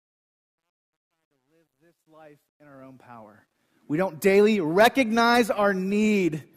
So often we're trying to live this life in our own power. We don't daily recognize our need